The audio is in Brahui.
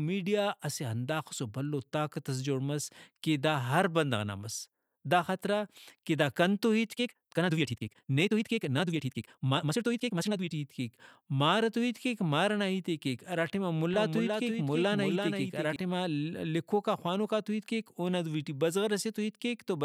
میڈیا اسہ ہنداخسو بھلو طاقتس جوڑ مس کہ دا ہر بندغ نا مس۔ دا خاطرا کہ دا کنتو ہیت کیک کنا دُوی اٹ ہیت کیک نے تو ہیت کیک نا دوی اٹ ہیت کیک مسڑ تو ہیت کیک مسڑ نا دوی ٹی ہیت کیک ۔مارئتو ہیت کیک مار ئنا ہیتے کیک ہراٹائما مُلا تو ہیت کیک مُلا نا ہیتے کیک ہرا ٹائما لکھوکا خوانوکاتو ہیت کیک اونا دوی ٹی بزغر سے تو ہیت کیک تو